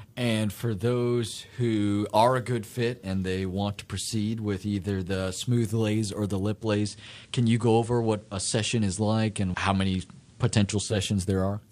And for those who are a good fit and they want to proceed with either the SmoothLase or the LipLase, can you go over what a session is like and how many potential sessions there are?